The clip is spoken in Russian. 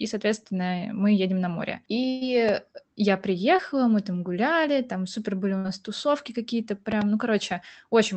и соответственно, мы едем на море. И я приехала, мы там гуляли, там супер были у нас тусовки какие-то прям, ну, короче, очень